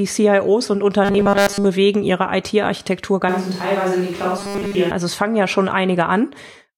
CIOs und Unternehmer dazu bewegen, ihre IT-Architektur ganz und teilweise in die Cloud zu migrieren? Also es fangen ja schon einige an.